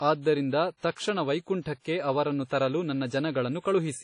ಆದ್ದರಿಂದ ತಕ್ಷಣ ವೈಕುಂಠಕ್ಕೆ ಅವರನ್ನು ತರಲು ನನ್ನ ಜನಗಳನ್ನು ಕಳುಹಿಸಿ.